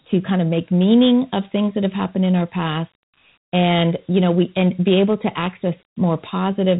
to kind of make meaning of things that have happened in our past and you know we and be able to access more positive